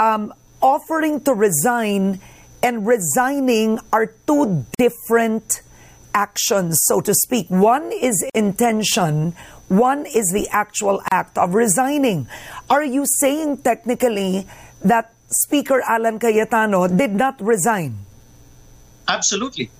Um, offering to resign and resigning are two different actions, so to speak. One is intention, one is the actual act of resigning. Are you saying technically that Speaker Alan Cayetano did not resign? Absolutely.